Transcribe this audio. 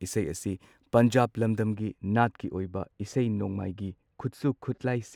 ꯏꯁꯩ ꯑꯁꯤ ꯄꯟꯖꯥꯕ ꯂꯝꯗꯝꯒꯤ ꯅꯥꯠꯀꯤ ꯑꯣꯏꯕ ꯏꯁꯩ ꯅꯣꯡꯃꯥꯢꯒꯤ ꯈꯨꯠꯁꯨ ꯈꯨꯠꯂꯥꯥꯏꯁꯤꯡꯒꯤ